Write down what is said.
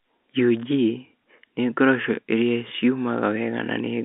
UG nĩ ngoroco iria ciumaga wega na nĩ